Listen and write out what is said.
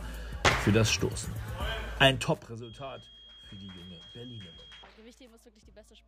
für das Stoßen. Ein Top-Resultat für die junge Berlinerin. Gewichtheben ist wirklich die beste